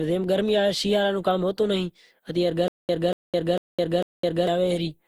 میں کام ہوتو نہیں آوے رئی۔